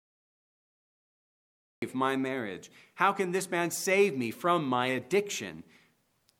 heart? my marriage? How can this man save me from my addiction?